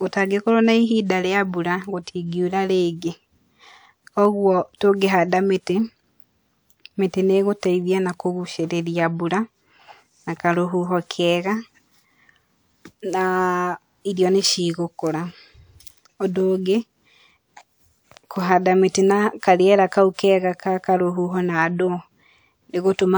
Gũtangĩkorwo nĩ ihinda rĩa mbura, gũtingiura rĩngĩ koguo tũngĩhanda mĩtĩ, mĩtĩ nĩĩgũtaithia nakũgucĩrĩria mbura, na karũhuho kega, na irio nĩcigũkũra. Ũndũ ũngĩ, kũhanada mĩtĩ na karĩera kau kega gakarũhoho na ndũ nĩgũtũmaga